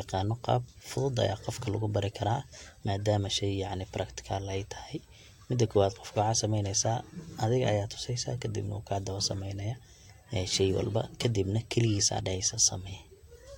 loyagano, gaab fudud aya gofka lagubarikara madaam shay yanci practical ay taxaay, mida kowad gofka maxa sameyneysaa, adhiga aya tuseysa kadib wu kadaba sameyneya shel walba, kadibna kiligis aya dexeysa samee.